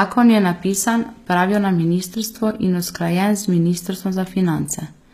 Zakon je napisan, pravijo na ministrstvu in usklajen z ministrstvom za finance.